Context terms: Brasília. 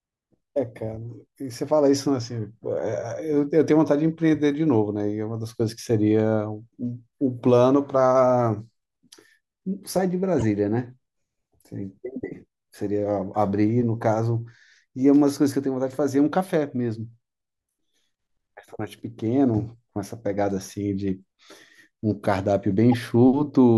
É, cara, e você fala isso, né, assim, é, eu, eu tenho vontade de empreender de novo, né? E é uma das coisas que seria o, o plano para sair de Brasília, né? Assim, Seria abrir, no caso, e é uma das coisas que eu tenho vontade de fazer é um café mesmo. um Restaurante pequeno, com essa pegada assim de um cardápio bem enxuto,